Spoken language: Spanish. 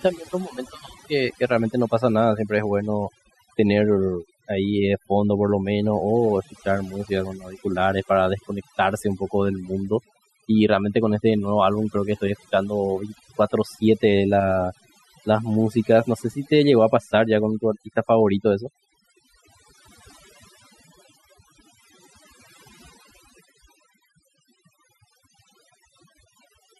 también los momentos que, que realmente no pasa nada. Siempre es bueno tener ahí de fondo por lo menos o escuchar música con auriculares para desconectarse un poco del mundo. Y realmente con este nuevo álbum creo que estoy escuchando veinticuatro siete la, las músicas. No sé si te llegó a pasar ya con tu artista favorito eso.